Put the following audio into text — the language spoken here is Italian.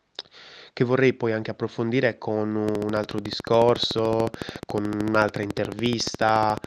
che vorrei poi anche approfondire con un altro discorso, con un'altra intervista,